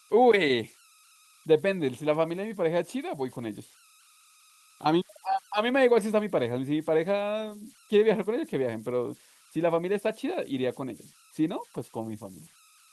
Uy, depende. Si la familia de mi pareja es chida, voy con ellos. A mí, a, a mí me da igual si está mi pareja. Si mi pareja quiere viajar con ellos, que viajen. Pero si la familia está chida, iría con ellos. Si no, pues con mi familia.